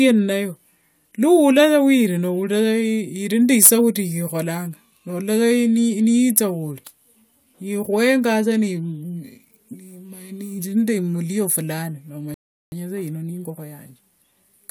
inayo, niula saa wairi nomanya saa iri nde isauti yayikholanga, nolola saa niyitha woriyikhuyenganga saa niri nde muliyo fulani, nomanya saa ino ni ingokho yanje